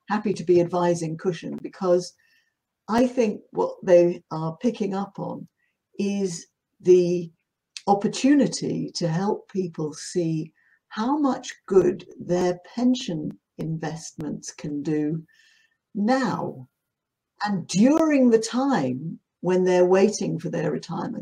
happy to be advising Cushon because I think what they are picking up on is the opportunity to help people see how much good their pension investments can do now and during the time when they're waiting for their retirement.